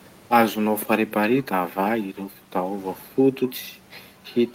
Azonao fariparita va ireo fitaova fototsy hita